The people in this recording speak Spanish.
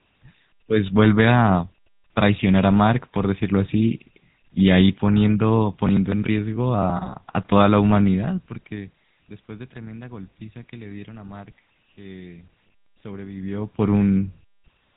Pues vuelve a traicionar a Mark, por decirlo así, y ahí poniendo, poniendo en riesgo a, a toda la humanidad, porque después de tremenda golpiza que le dieron a Mark, que sobrevivió por un,